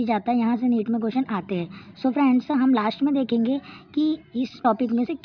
जाता है यहाँ से नीट में क्वेश्चन आते हैं सो फ्रेंड्स हम लास्ट में देखेंगे कि इस टॉपिक में से